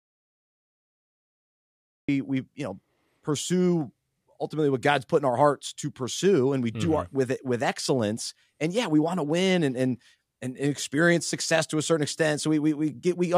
we we you know pursue ultimately what God's put in our hearts to pursue, and we mm-hmm. do our mm-hmm. with it with excellence, and yeah, we want to win and and and experience success to a certain extent, so we we we get we